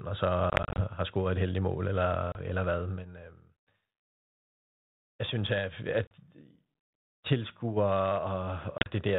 og så har scoret et heldigt mål, eller, eller hvad, men øh, jeg synes, at, at tilskuer og, og det der,